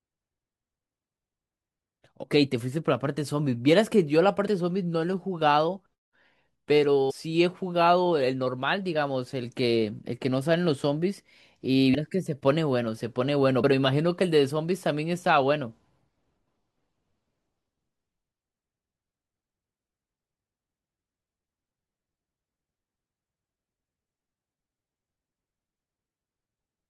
Ok, te fuiste por la parte de zombies. Vieras que yo la parte de zombies no lo he jugado, pero sí he jugado el normal, digamos, el que, el que no salen los zombies. Y vieras que se pone bueno, se pone bueno. Pero imagino que el de zombies también estaba bueno.